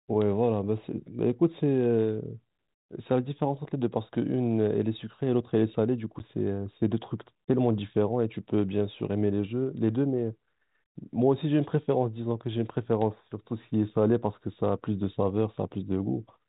Ouais, voilà. Bah c'est- bah écoute, c'est euh, c'est la différence entre les deux parce que une elle est sucrée et l'autre, elle est salée. Du coup, c'est euh, c'est deux trucs tellement différents et tu peux bien sûr aimer les jeux, les deux. Mais moi aussi, j'ai une préférence. Disons que j'ai une préférence sur tout ce qui est salé parce que ça a plus de saveur, ça a plus de goût.